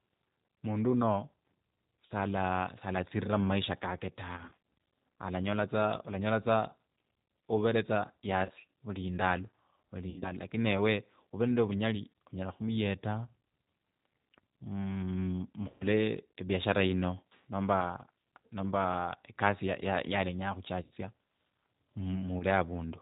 mundu uno. sala salatsirira mumaisha kake ta. Alangola tsa olangola tsa urere tsa yasi vuli ndalo. vuli ndalo lakini ewe uvere nende vunyali onyela khumuyeta mm mukhole ebiashara yino. nomba. nomba ekasi ya ya yalenya khuchachisia mm mule avundu.